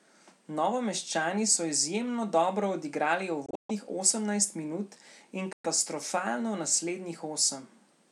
Novomeščani so izjemno dobro odigrali uvodnih osemnajst minut in katastrofalno naslednjih osem.